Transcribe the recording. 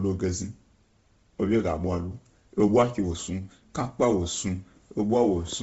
lo ge zni, ewye ga ḃwa lo, eḃwa wo snu, ka kpe wo snu, eḃwa wo snu,